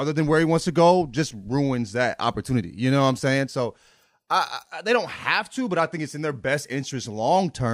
other than where he wants to go just ruins that opportunity. You know what I'm saying? So I, I they don't have to, but I think it's in their best interest long term